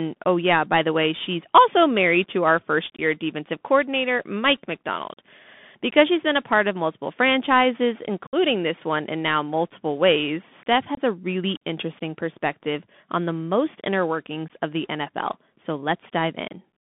And oh, yeah, by the way, she's also married to our first year defensive coordinator, Mike Macdonald. Because she's been a part of multiple franchises, including this one and now multiple ways, Steph has a really interesting perspective on the most inner workings of the NFL. So let's dive in.